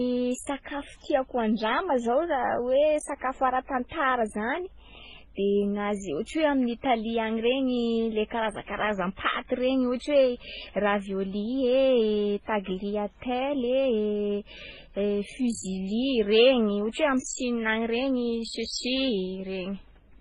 gny sakafo tiàko andrama zao raha hoe sakafo ara-tantara zany, de gnazy ohatry hoe amin’Italie any regny, le karazakarazam-paty regny ohatry hoe ravioli e, tagliatelle e, fusilli, regny. Ohatry hoe am’Chine regny sushi i, regny.